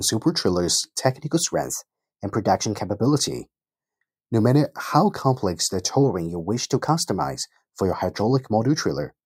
Supro Trailer's technical strength and production capability. No matter how complex the towing you wish to customize for your hydraulic module trailer,